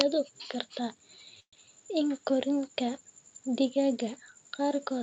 kartaa in korriinka digaagga qaarkood